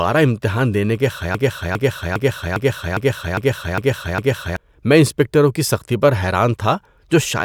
امتحان دینے کے خیال میں انسپکٹروں کی سختی پر حیران تھا جو شاید